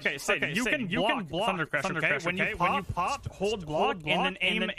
okay, Sid, you can block Thunder Crash, okay? When you pop, hold block, and then